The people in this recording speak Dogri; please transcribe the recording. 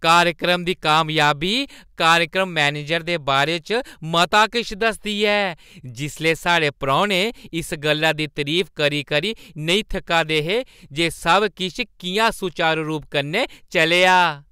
कार्यक्रम दी कामयाबी कार्यक्रम मैनेजर दे बारे च मता किश दसदी ऐ जिसलै साढ़े परौह्‌ने इस गल्ला दी तरीफ करी-करी नेईं थक्का दे हे जे सब किश किʼयां सुचारू रूप कन्नै चलेआ।